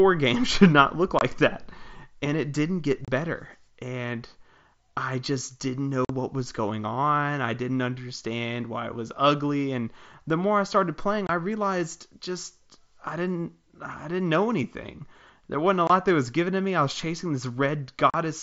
game should not look like that. And it didn't get better. And I just didn't know what was going on. I didn't understand why it was ugly. And the more I started playing, I realized just I didn't I didn't know anything. There wasn't a lot that was given to me. I was chasing this red goddess